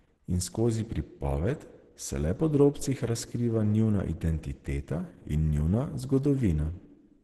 In skozi pripoved se le po drobcih razkriva njuna identiteta in njuna zgodovina.